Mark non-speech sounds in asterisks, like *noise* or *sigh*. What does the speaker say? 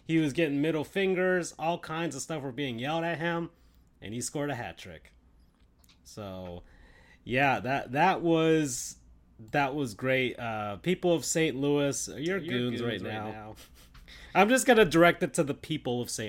He was getting middle fingers. All kinds of stuff were being yelled at him, and he scored a hat trick. So, yeah that that was that was great. Uh, people of St. Louis, you're goons right now. *laughs* I'm just gonna direct it to the people of St.